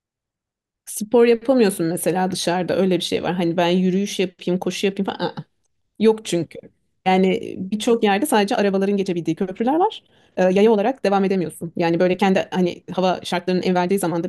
spor yapamıyorsun mesela dışarıda. Öyle bir şey var. Hani ben yürüyüş yapayım, koşu yapayım falan. Aa. Yok çünkü. Yani birçok yerde sadece arabaların geçebildiği köprüler var. Ee, yaya olarak devam edemiyorsun. Yani böyle kendi hani hava şartlarının el verdiği zamanda